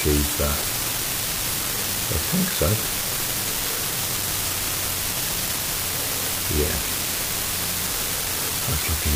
achieved that? I think so. Yeah. That's looking